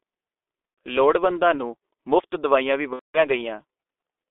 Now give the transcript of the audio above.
ਲੋੜਵੰਦਾਂ ਨੂੰ ਮੁਫ਼ਤ ਦਵਾਈਆਂ ਵੀ ਗਈਆਂ।